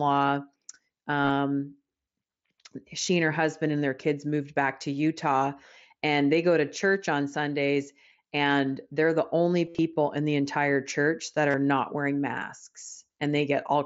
law, um, she and her husband and their kids moved back to Utah, and they go to church on Sundays. And they're the only people in the entire church that are not wearing masks and they get all